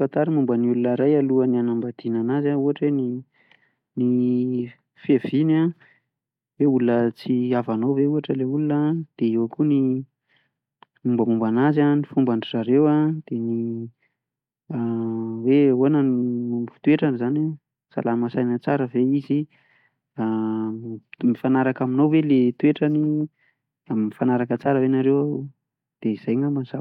fatarina momba ny olona iray alohan'ny hanambadiana an'azy an, ohatra hoe ny ny fiaviany izany hoe olona tsy havanao ve ohatra ilay olona, dia eo koa ny mombamomba an'azy, ny fomban-dry zareo an, dia, hoe ahoana ny toetrany izany an salama saina tsara ve izy, a, mit- mifanaraka aminao ve ilay toetrany? Mifanaraka tsara ve nareo? De izay angamba no